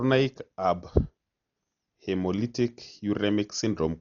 ab hemolytic uremic syndrome